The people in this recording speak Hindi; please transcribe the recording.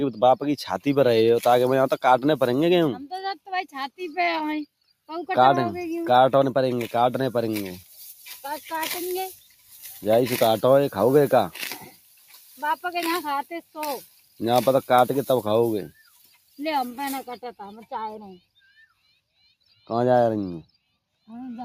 बाप की छाती पर रहे हो ताकि मैं यहाँ तो काटने पड़ेंगे गेहूँ हम तो जब तो भाई छाती पे हैं काट काटने पड़ेंगे काटने पड़ेंगे काटेंगे जाई से काटो खाओगे का बाप के यहाँ खाते सो यहाँ पर तो काट के तब खाओगे ले हम ना काटा था तो हम चाय नहीं कहाँ जा रही हैं हम